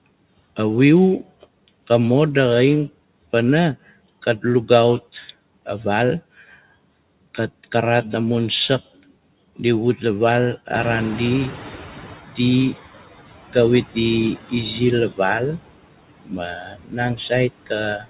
A wiu ka mo daxaaina, pana, kat. lugaut a vaal. la vaal, kat karat amun sak di wut la vaal a raan di kawit di zi la vaal. Ma naan sait